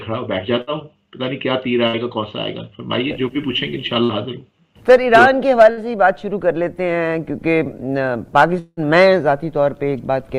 کھڑا بیٹھ جاتا ہوں پتہ نہیں کیا تیر آئے آئے گا گا کون سا فرمائیے جو بھی پوچھیں گے انشاءاللہ حاضر ہوں سر ایران کے حوالے سے ہی بات شروع کر لیتے ہیں کیونکہ پاکستان میں ذاتی طور پہ ایک بات